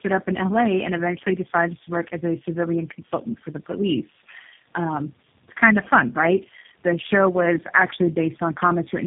it up in LA and eventually decides to work as a civilian consultant for the police. Um, it's kind of fun, right? The show was actually based on comics written